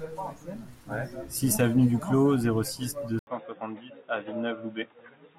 six avenue du Clos, zéro six, deux cent soixante-dix à Villeneuve-Loubet